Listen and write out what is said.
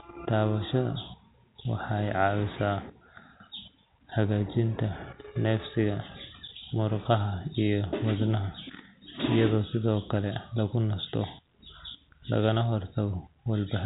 Dabaasha waxay caawisaa hagaajinta neefsiga, murqaha iyo wadnaha, iyadoo sidoo kale lagu nasto lagana hortago walbahaarka.